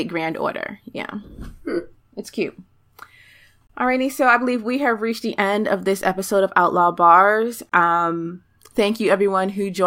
Grand Order. Yeah, hmm. it's cute. Alrighty, so I believe we have reached the end of this episode of Outlaw Barz. Um, thank you everyone who